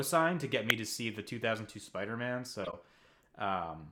cosign to get me to see the 2002 Spider-Man, so. Um,